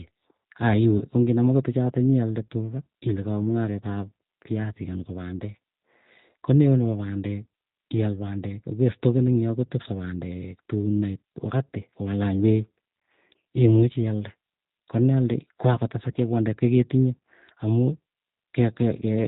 ayaiwe konginam akot tuchata nyialde tuga ile kawe mung'aret ab piasik ana kondek. Konewe nepo pandek ial pandek kokestoken inyoo kotepso pandek, tuun nait wakati kokalany peit imuchi ialde. Konealde kwakotesak chepkondet kei ketinye, amuu ke keke